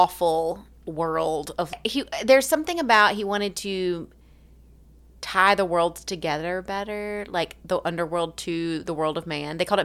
awful world of he there's something about he wanted to tie the worlds together better, like the underworld to the world of man. They called it